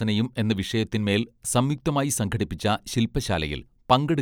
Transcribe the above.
എന്ന വിഷയത്തിന്മേൽ സംയുക്തമായി സംഘടിപ്പിച്ച ശിൽപശാലയിൽ